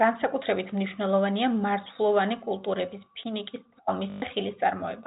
განსაკუთრებით მნიშვნელოვანია მარცვლოვანი კულტურების, ფინიკის პალმის და ხილის წარმოება.